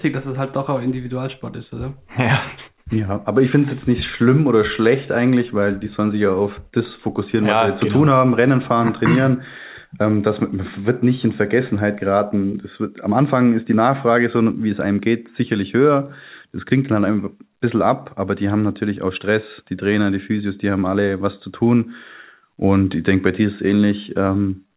richtig, dass es halt doch auch Individualsport ist, oder? Ja. Ja, aber ich finde es jetzt nicht schlimm oder schlecht eigentlich, weil die sollen sich ja auf das fokussieren, was ja, sie genau. zu tun haben, Rennen fahren, trainieren. Ähm, das wird nicht in Vergessenheit geraten. Das wird, am Anfang ist die Nachfrage, so wie es einem geht, sicherlich höher. Das klingt dann halt ein bisschen ab, aber die haben natürlich auch Stress. Die Trainer, die Physios, die haben alle was zu tun. Und ich denke, bei dir ist es ähnlich. Ähm,